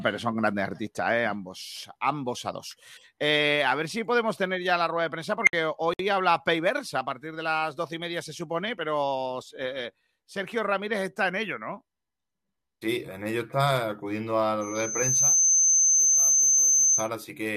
pero son grandes artistas, ¿eh? ambos, ambos a dos. Eh, a ver si podemos tener ya la rueda de prensa, porque hoy habla Payverse a partir de las doce y media, se supone, pero eh, Sergio Ramírez está en ello, ¿no? Sí, en ello está acudiendo a la rueda de prensa. Está a punto de comenzar, así que